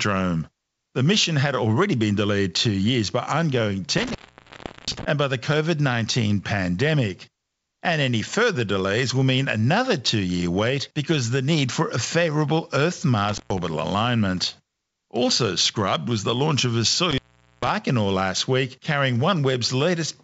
Cosmodrome. The mission had already been delayed two years by ongoing technical and by the COVID 19 pandemic. And any further delays will mean another two year wait because of the need for a favourable Earth Mars orbital alignment. Also scrubbed was the launch of a Soyuz Baikonur last week, carrying OneWeb's latest